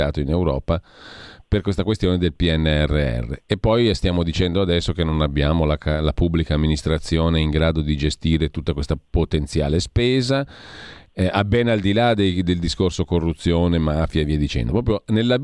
in Europa per questa questione del PNRR. E poi stiamo dicendo adesso che non abbiamo la, la, pubblica amministrazione in grado di gestire tutta questa potenziale spesa, eh, a ben al di là dei, del discorso corruzione, mafia e via dicendo. Proprio